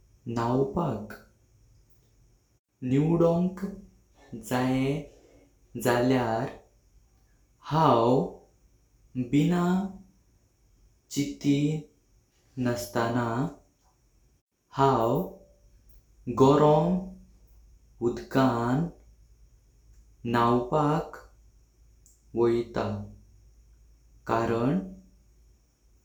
नावपाक निवडोंक जाये जाल्यार हांव बिना चिट्टी नस्ताना। हांव गोरम उदकां नावपाक वोईता कारण